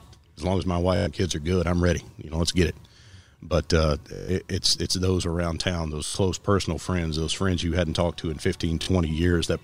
as long as my wife and kids are good, I'm ready. You know, let's get it. But uh, it, it's it's those around town, those close personal friends, those friends you hadn't talked to in 15, 20 years, that